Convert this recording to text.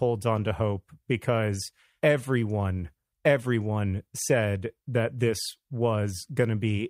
holds on to hope because everyone everyone said that this was going to be